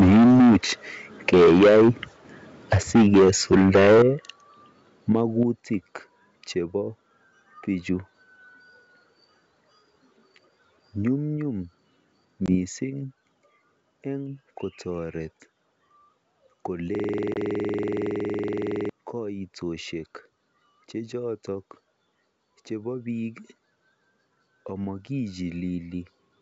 neimuch keyai asikesuldaen makutik chebo bichuu nyumnyum missing eng kotoret kole kaitosiek chechotok chebo biik amokichilili